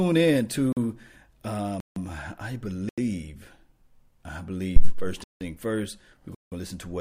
in to, um, I believe, I believe first thing first. We're gonna listen to what